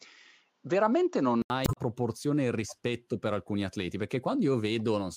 veramente non hai proporzione e il rispetto per alcuni atleti, perché quando io vedo, non